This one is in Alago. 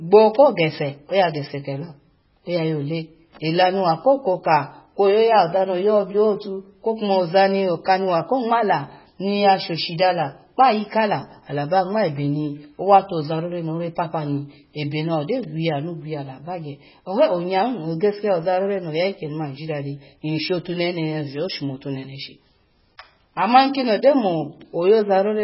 gbo ko gose oya kese kelo, oya yo le ele ni wa kokoka kwo yoya oza no yo biatu kwo kuma oka ni wa ko ngmala ni ya shoshi dala kpa yi kala ebe ni owa tozarova nora papani ebeni ogyo gwuye anu gwuye ala bagya eh-onyehi gesikiya ozarora noya ikyemani nyoidadi nyshotuneheni ozaroroho shomutuneneshi, ama ikono gyo mo oyozarora